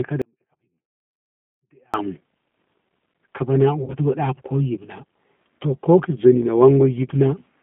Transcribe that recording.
kada ehmu kaba na watko ɗabku yakka to ko ki zoni na wango yumna